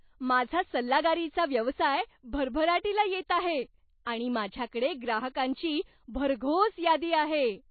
माझा सल्लागारीचा व्यवसाय भरभराटीला येत आहे आणि माझ्याकडे ग्राहकांची भरघोस यादी आहे.